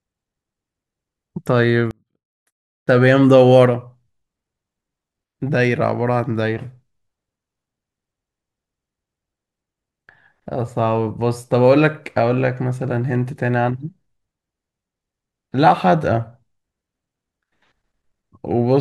طيب طب هي مدورة دايرة عبارة عن دايرة آه، صعب بص طب أقول لك أقول لك مثلا هنت تاني عنها لا حدقة وبص